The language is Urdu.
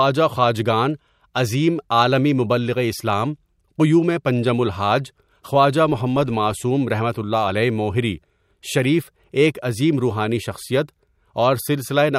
خواجہ خواجگان عظیم عالمی مبلغِ اسلام قیومِ پنجم الحاج خواجہ محمد معصوم رحمة اللہ علیہ موہری شریف ایک عظیم روحانی شخصیت اور سلسلہ